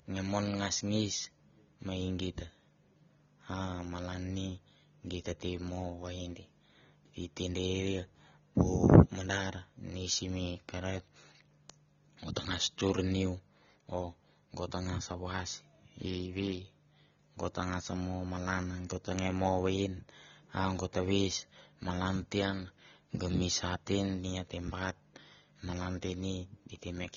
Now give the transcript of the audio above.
Nge mon ngasngas mei geit, a malan ni geit ta mo vaind it te deria bu mandar ne simi kerot, u ta ngas tsor niu o go tangas was i ve, go tangas mo malan go tanga mo vaind a go ta veis malan te an gamisa te ate bat malan te ni di te me